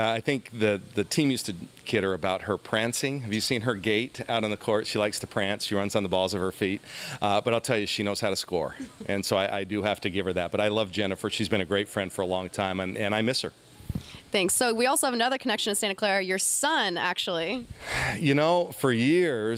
Uh, I think the, the team used to kid her about her prancing. Have you seen her? gait out on the court. She likes to prance. She runs on the balls of her feet. Uh, but I'll tell you, she knows how to score. And so I, I, do have to give her that. But I love Jennifer. She's been a great friend for a long time, and, and I miss her. Thanks. So we also have another connection to Santa Clara. Your son, actually. You know, for years,